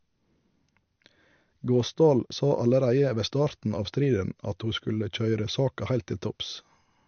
Gåsdal sa allereie ved starten av striden at ho skulle køyre saka heilt til topps.